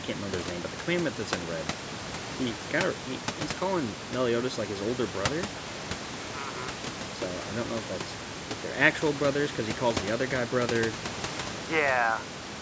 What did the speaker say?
can't remember his name, but the commandment that's in red, he kind of he, he's calling Meliodas like his older brother. Uh mm-hmm. huh. So I don't know if that's if they're actual brothers because he calls the other guy brother. Yeah.